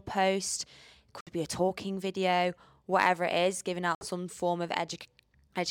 post, could be a talking video, whatever it is, giving out some form of edu-